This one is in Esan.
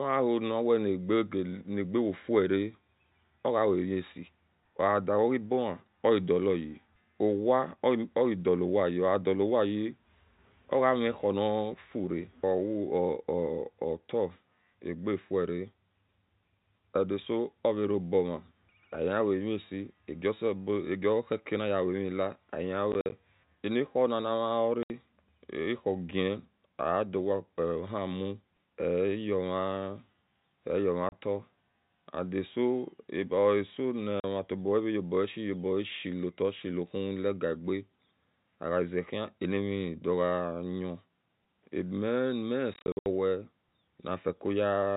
omagawe nagawafra ogaumise ogadiohi obohi odo lauyi owaoye diwa buyi ogadiobwayi ogamihun ifura ota agefura edaso evaroboma ehiwamase agosipze agohikaniye wemi la ahiwa anihuna namaora ahuren adowa ohi ma eyoma eyomata and aso esonama vetobaeso lowta shilawu ekigie ozehin animido gan abiminisehu wenifico